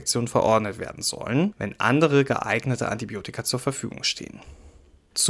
Infektionen verordnet werden sollen, wenn andere geeignete Antibiotika zur Verfügung stehen. Zu